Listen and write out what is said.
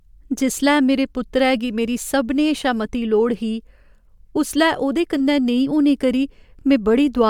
जिसलै मेरे पुत्तरै गी मेरी सभनें शा मती लोड़ ही उसलै ओह्दे कन्नै नेईं होने करी में बड़ी